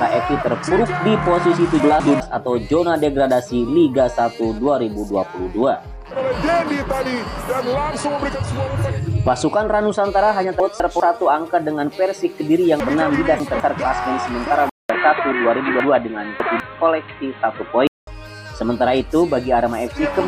FC terpuruk di posisi 17 atau zona degradasi Liga 1 2022. Pasukan Ranu Santara hanya terpaut satu angka dengan Persik Kediri yang terbenam di dasar klasmen sementara Liga 1 2022 dengan koleksi satu poin. Sementara itu, bagi Arema FC,